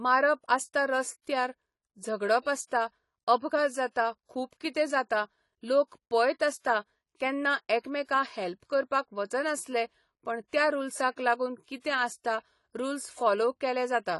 मारप आसता रसत्यार झगडप आसता अपघात जाता खूब किदें जाता लोक पयत आसता केन्ना एकमेका हेल्प करपाक वचनासलें पण त्या रुल्साक लागून कितें आसता रुल्स फोलोव केलें जाता